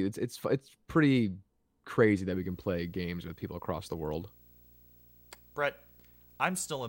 It's it's it's pretty crazy that we can play games with people across the world. Brett, I'm still